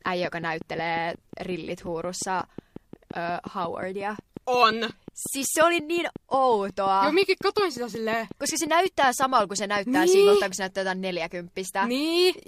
äijä, joka näyttelee rillit huurussa uh, Howardia? On. Siis se oli niin outoa. Joo, minkin katoin sitä silleen. Koska se näyttää samalla kuin se näyttää niin. siinä kohtaa, kun se näyttää jotain neljäkymppistä. Niin.